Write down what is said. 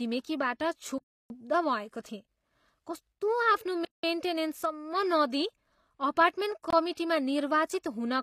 छिमेकीबाट क्षुब्ध भएको थिएँ, कस्तो आफ्नो मेन्टेनेन्ससम्म नदिई अपार्टमेन्ट कमिटीमा निर्वाचित हुन